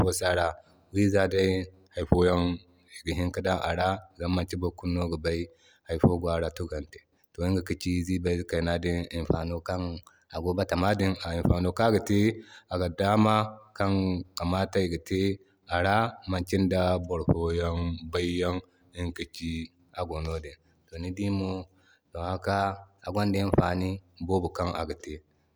sino a ra, wiza day hayfoyan iŋga hini ki dan a ra zama manti boro kulu no gi bay hayfo go a ra tugonte. To iga ka ci zibayze kayna din imfano kan ago batama din a imfano kan aga te aga dama kan kamata iga te a ra manti da boro foyan bay yan, iga ka ci ago no din. To ni dii mo don haka a gwanda imfani boobo kan aga te,